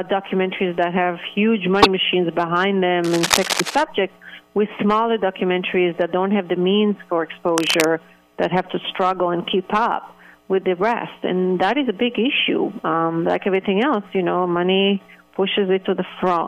documentaries that have huge money machines behind them and sexy subjects with smaller documentaries that don't have the means for exposure that have to struggle and keep up with the rest. And that is a big issue. Um, like everything else, you know, money pushes it to the front